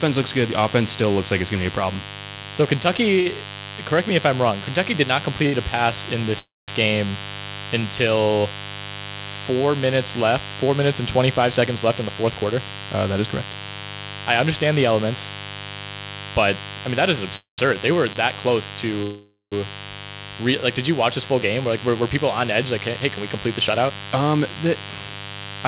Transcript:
defense looks good, the offense still looks like it's going to be a problem so Kentucky, correct me if I'm wrong. Kentucky did not complete a pass in this game until four minutes left, four minutes and 25 seconds left in the fourth quarter. Uh, that is correct. I understand the elements, but I mean that is absurd. They were that close to. Re- like, did you watch this full game? Where, like, were, were people on edge? Like, hey, can we complete the shutout? Um, the